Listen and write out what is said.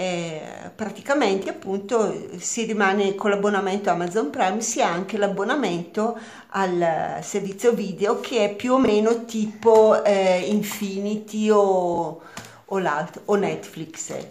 Eh, praticamente appunto si rimane con l'abbonamento Amazon Prime si ha anche l'abbonamento al servizio video che è più o meno tipo eh, Infinity o o l'altro, o Netflix, ecco,